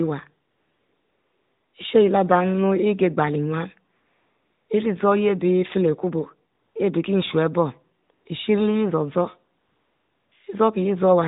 lriwu ishau yab leh bie bie-bie ari wu ijie zoro yeh abie ifie kubo zoro-zoro, ezoro kie yah zoro-zoro